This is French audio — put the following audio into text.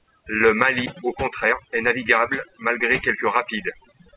la Mali, au contraire, est navigable, malgré quelques rapides.